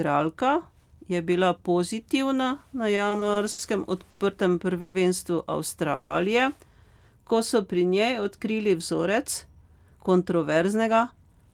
igralka je bila pozitivna na januarskem odprtem prvenstvu Avstralije, ko so pri njej odkrili vzorec kontroverznega